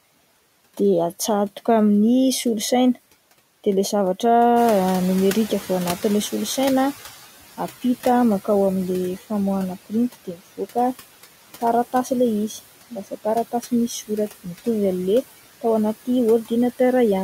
de atsatoka amin'ny solosaina de le zavatra nomerika avy ao anatin'ilay solosaina apita makao amin'ilay famoahana printy de mivoaka taratasy ilay izy, lasa taratasy misy soratra mitovy amin'le tao anaty ordinatera ihany.